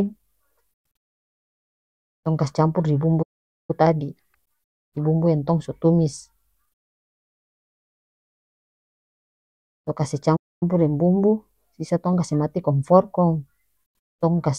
tong kas campur deng bumbu tadi bumbu yang tong so tumis so kase campur deng bumbu sisa tong kase mati komfor kong tong